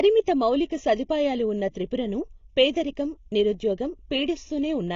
పరిమిత మౌలిక సదుపాయాలు ఉన్న త్రిపురను పేదరికం, నిరుద్యోగం పీడిస్తూనే